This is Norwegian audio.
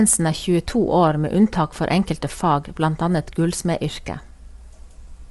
er 22 år, med unntak for enkelte fag, blant annet gullsmedyrket.